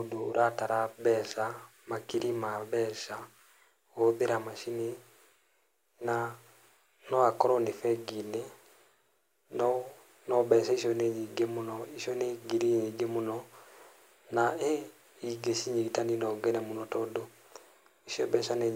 mũndũ ũratara mbeca, makiri ma mbeca, kũhũthĩra macini, na no akorwo nĩ bengi-inĩ, no mbeca icio nĩ mbeca nyingĩ mũno, icio nĩ ngiri nyingĩ mũno, na ingĩcinyita no ngene mũno tondũ icio mbeca nĩ